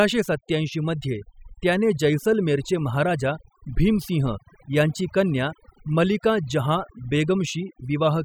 सत्त्याऐंशी मध्ये, त्याने जैसलमेरचे महाराजा भीमसिंह यांची कन्या मलिका जहाँ बेगमशी विवाह